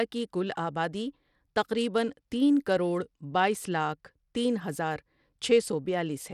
کی کل آبادی تقریبا تین کرور بایس لاکھ تین ہزار چھ سو بیالیس ہے